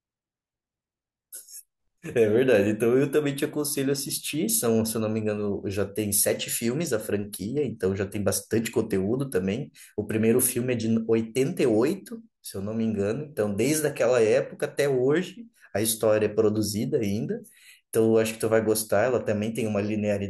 É verdade. Então eu também te aconselho a assistir. São, se eu não me engano, já tem sete filmes a franquia, então já tem bastante conteúdo também. O primeiro filme é de 88, se eu não me engano. Então, desde aquela época até hoje, a história é produzida ainda. Então, eu acho que tu vai gostar. Ela também tem uma linearidade,